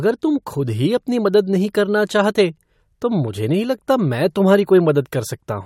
अगर तुम खुद ही अपनी मदद नहीं करना चाहते, तो मुझे नहीं लगता मैं तुम्हारी कोई मदद कर सकता हूँ।